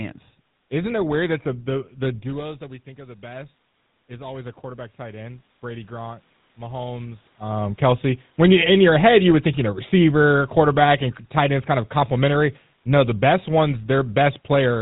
stance. Isn't it weird that the the the duos that we think are the best is always a quarterback tight end, Brady Grant Mahomes, um, Kelce. When you in your head, you would think you know receiver, quarterback, and tight ends kind of complementary. No, the best ones, their best player,